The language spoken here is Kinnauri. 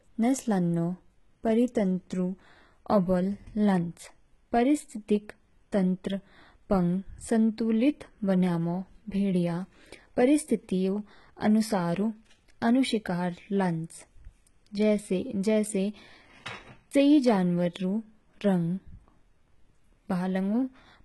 नेस लानलान परितंत्रु ओबोल लॉन्च। पारिस्थितिक तंत्र पग संतुलित बन्यामों भेड़िया परिस्थितिऊ अनुसारिस अनु शिकार लॉन्च। जैसे चेई जानवर रंग बालंगा